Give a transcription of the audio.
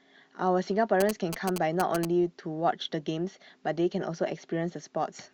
our Singaporeans can come by not only to watch the games but they can also experience the sports